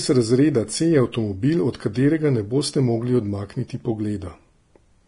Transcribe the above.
razreda C je avtomobil, od katerega ne boste mogli odmakniti pogleda.